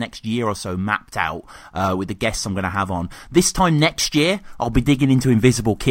next year or so mapped out uh, with the guests I'm going to have on. This time next year, I'll be digging into Invisible